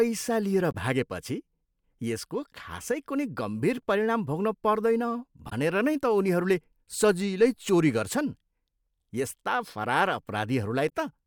पैसा लिएर भागेपछि यसको खासै कुनै गम्भीर परिणाम भोग्न पर्दैन भनेर नै त उनीहरूले सजिलै चोरी गर्छन्। यस्ता फरार अपराधीहरूलाई त